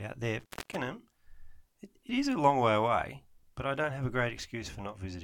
it out there. Pakenham, it, it is a long way away, but I don't have a great excuse for not visiting